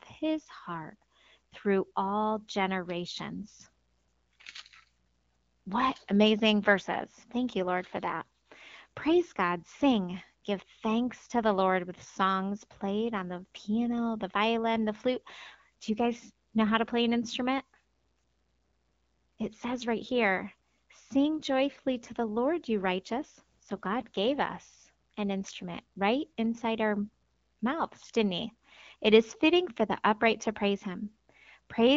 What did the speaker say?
his heart through all generations. What amazing verses. Thank you, Lord, for that. Praise God, sing, give thanks to the Lord with songs played on the piano, the violin, the flute. Do you guys Know how to play an instrument? It says right here sing joyfully to the Lord, you righteous. So God gave us an instrument right inside our mouths, didn't He? It is fitting for the upright to praise Him. Praise